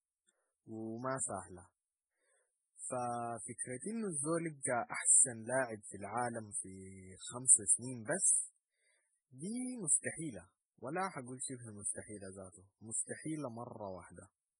و ما سهلة، ف- فكرة انو الزول بقى احسن لاعب في العالم في خمس سنين بس دي مستحيلة ولا حقول شبه مستحيلة ذاتو مستحيلة مرة واحدة،